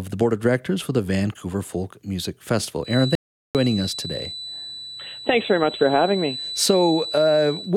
the board of directors for the Vancouver Folk Music Festival. Erin, thank joining us today. Thanks very much for having me. So, uh,